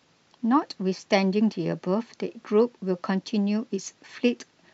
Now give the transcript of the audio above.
notwithstanding the above the group will continue its fleet